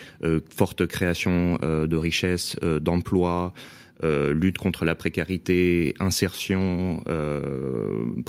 euh, forte création euh, de richesses, d'emplois. lutte contre la précarité, insertion,